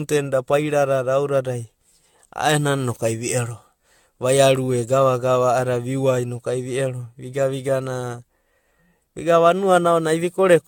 mautain da paira dada, a’adada roku a’a nana ai viero, vaiaru ana, gava gava viua noku viero. Vigana vanua na aonanai noku ai vikore